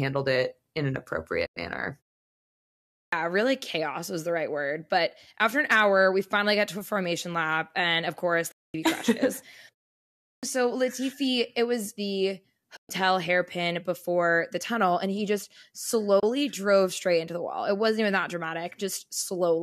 handled it in an appropriate manner. Yeah, really chaos was the right word. But after an hour, we finally got to a formation lap, and of course, Latifi crashes. so Latifi, it was the hotel hairpin before the tunnel, and he just slowly drove straight into the wall. It wasn't even that dramatic; just slowly